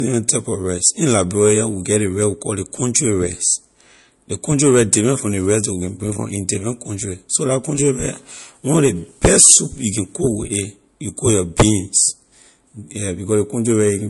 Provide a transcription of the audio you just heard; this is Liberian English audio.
different type of rice in liberia here we get ley rice we call ley country rice ley country rice different from ley rice la we can bring from in different country so la country rice one lor ley best soup you can cook with a you cook your beans yeah because ley country rice a can